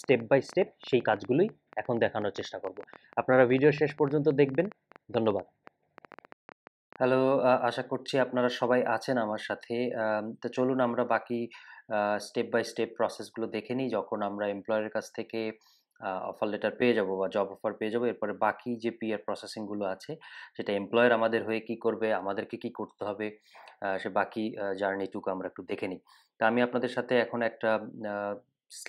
step by step সেই কাজগুলোই এখন দেখানোর চেষ্টা করব আপনারা ভিডিও শেষ পর্যন্ত দেখবেন ধন্যবাদ হ্যালো আশা করছি আপনারা সবাই আছেন আমার সাথে তো চলুন আমরা বাকি স্টেপ বাই স্টেপ প্রসেসগুলো দেখে নিই যখন আমরা এমপ্লয়ারের কাছ থেকে অফার লেটার পেয়ে যাব বা জব অফার পেয়ে যাব এরপরে বাকি যে পিআর প্রসেসিংগুলো আছে সেটা এমপ্লয়ার আমাদের হয়ে কি করবে আমাদেরকে কি করতে হবে সে বাকি জার্নিটুকু আমরা একটু দেখে নিই তা আমি আপনাদের সাথে এখন একটা